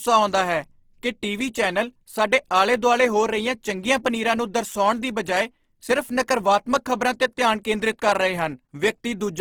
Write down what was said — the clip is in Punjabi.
ਗੁੱਸਾ ਆਉਂਦਾ ਹੈ ਕੀ ਟੀ.ਵੀ. ਚੈਨਲ ਸਾਡੇ ਆਲੇ ਦੁਆਲੇ ਹੋ ਰਹੀਆਂ ਚੰਗੀਆਂ ਪਨੀਰਾਂ ਨੂੰ ਦਰਸਾਉਣ ਦੀ ਬਜਾਏ ਸਿਰਫ਼ ਨਕਰਵਾਤਮਕ ਖ਼ਬਰਾਂ 'ਤੇ ਧਿਆਨ ਕੇਂਦਰਿਤ ਕਰ ਰਹੇ ਹਨ ਵਿਅਕਤੀ ਦੂਜਾ